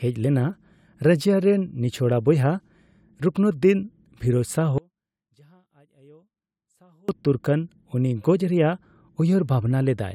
ᱦᱮᱡ ᱞᱮᱱᱟ ᱨᱟᱡᱤᱭᱟ ᱨᱮᱱ ᱱᱤᱪᱷᱚᱲᱟ ᱵᱚᱭᱦᱟ ᱨᱩᱠᱱᱩᱫᱫᱤᱱ ᱯᱷᱤᱨᱳᱡ ᱥᱟᱦᱚ, ᱡᱟᱸᱦᱟ ᱟᱪ ᱟᱭᱳ ᱥᱟᱦᱚ ᱛᱩᱨᱠᱟᱱ ᱩᱱᱤ ᱜᱚᱪ ᱨᱮᱭᱟᱜ ᱩᱭᱦᱟᱹᱨ ᱵᱷᱟᱵᱽᱱᱟ ᱞᱮᱫᱟᱭ ᱾